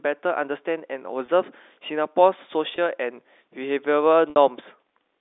better understand and observe Singapore's social and behavioural norms